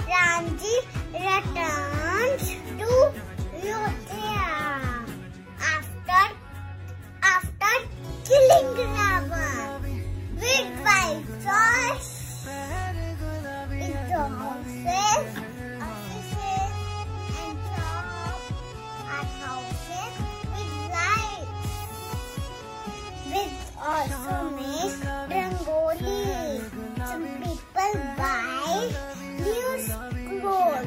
Ramji returns. houses, offices, and shops are houses with lights, also makes rangoli. Some people buy loose clothes,